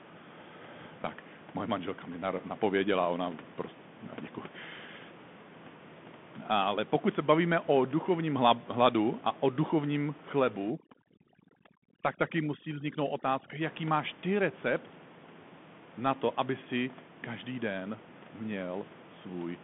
tak, moje manželka mi napověděla, ona prostě, no, děkuji. Ale pokud se bavíme o duchovním hladu a o duchovním chlebu, tak taky musí vzniknout otázka, jaký máš ty recept na to, aby si každý den měl svůj